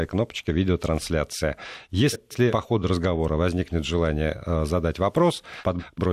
кнопочка «Видеотрансляция». Если по ходу разговора возникнет желание э, задать вопрос, подбросить